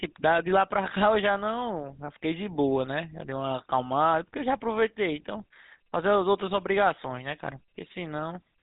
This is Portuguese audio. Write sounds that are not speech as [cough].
tipo, da- de lá pra [laughs] cá eu já não. Já fiquei de boa, né? Já dei uma acalmada, porque eu já aproveitei. Então, fazer as outras obrigações, né, cara? Porque senão.